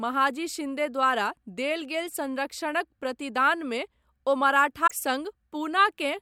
महाजी शिन्दे द्वारा देल गेल संरक्षणक प्रतिदानमे ओ मराठाक सङ्ग पूनाकेँ